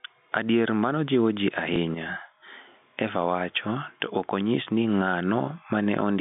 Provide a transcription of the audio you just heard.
Adier, mano jiwo ji ahinya, Eva wacho, to ok onyis ni ng'ano ma ne